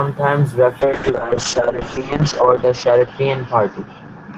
sometimes referred to as "Sharifians" or the "Sharifian party".